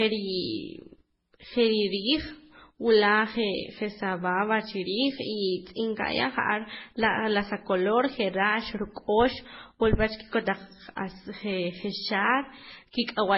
rii je ri riij wula je' je' sa baba chiriij y tz'inka'ya ja'ar la la sa color je' rax ruu' k'ox wula pach ke kotaq azul je' jee' xaar kiq'awach